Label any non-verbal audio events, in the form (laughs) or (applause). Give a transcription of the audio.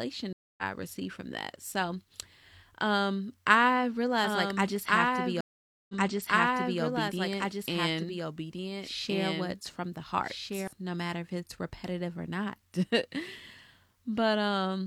revelation I received from that. So um I realized like I just have to be obedient and share what's from the heart, no matter if it's repetitive or not. (laughs) But um